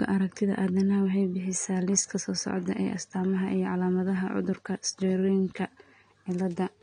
aragtida aDdanaha waxay bixisaa liiska soo socda ee astamaha iyo calaamadaha cudurka Sjogrenka ciladha.